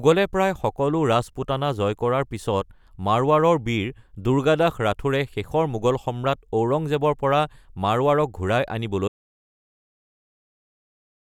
মোগলে প্ৰায় সকলো ৰাজপুতানা জয় কৰাৰ পিছত মাৰৱাৰৰ বীৰ দুৰ্গাদাস ৰাথোৰে শেষৰ মোগল সম্ৰাট ঔৰংজেবৰ পৰা মাৰৱাৰক ঘূৰাই আনিবলৈ